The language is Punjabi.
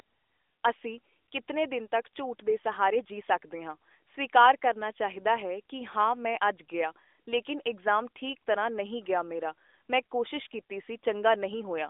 ਅਸੀਂ ਕਿਤਨੇ ਦਿਨ ਤੱਕ ਝੂਠ ਦੇ ਸਹਾਰੇ ਜੀ ਸਕਦੇ ਹਾਂ, ਸਵੀਕਾਰ ਕਰਨਾ ਚਾਹੀਦਾ ਹੈ ਕਿ ਹਾਂ ਮੈਂ ਅੱਜ ਗਿਆ, ਲੇਕਿਨ ਇਗਜ਼ਾਮ ਠੀਕ ਤਰ੍ਹਾਂ ਨਹੀਂ ਗਿਆ ਮੇਰਾ, ਮੈਂ ਕੋਸ਼ਿਸ਼ ਕੀਤੀ ਸੀ ਚੰਗਾ ਨਹੀਂ ਹੋਇਆ।